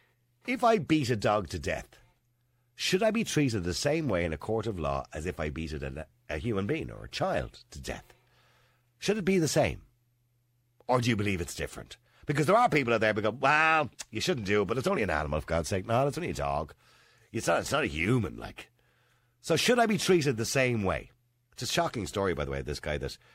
If I beat a dog to death, should I be treated the same way in a court of law as if I beat a human being or a child to death? Should it be the same? Or do you believe it's different? Because there are people out there who go, well, you shouldn't do it, but it's only an animal, for God's sake. No, it's only a dog. It's not, it's not a human, like. So should I be treated the same way? It's a shocking story, by the way, this guy that